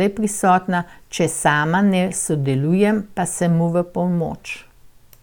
prisotna, če sama ne sodelujem, pa sem mu v pomoč.